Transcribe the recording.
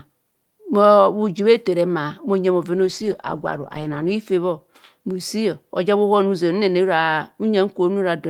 asa bhito bhijobho bho ezo rema, bhunyeng bhoven aosi, agwo aru ahen anur febho bhisi